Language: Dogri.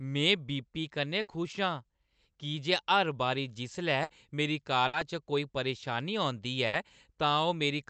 में वीपी कन्नै खुश आं की जे हर बारी जिसलै मेरी कारा च कोई परेशानी होंदी ऐ, तां ओह् मेरी